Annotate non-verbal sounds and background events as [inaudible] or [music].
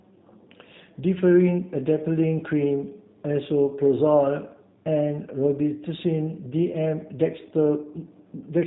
Differin Adapalene Cream Esomeprazole and Robitussin D M [unintelligible]